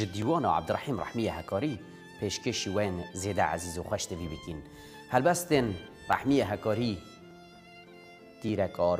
جدیوان عبدالرحیم رحمی هکاری پیشکشی وین زیده عزیز و خوشت بی بکین هلبستن رحمی هکاری دیرک